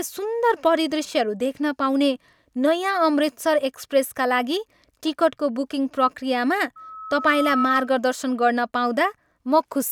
सुन्दर परिदृष्यहरू देख्न पाउने नयाँ 'अमृतसर एक्सप्रेस' का लागि टिकटको बुकिङ प्रक्रियामा तपाईँलाई मार्गदर्शन गर्न पाउँदा म